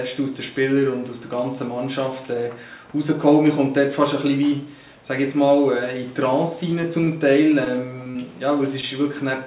Letzte aus den Spielern und aus der ganzen Mannschaft äh, rausgeholt. Man kommt dort fast ein bisschen wie, sage jetzt mal, äh, in Trance rein zum Teil. Ähm, ja, es war wirklich nicht